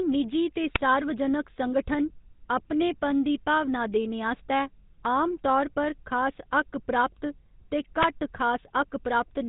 निजी ते सार्वजनक संगठन अपनेपन दी भावना देने आस्तै आमतौर पर खास हक्क प्राप्त ते घट्ट खास हक्क प्राप्त